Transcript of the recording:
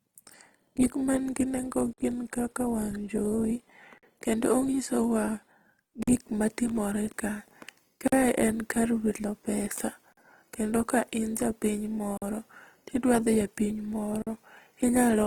Gik mangi nengo gin kaka wang' jowi. Kendo ong'isowa gik matimore ka. Kae en kar wilo pesa, kendo ka in japiny moro tidwadhie piny moro, inyalo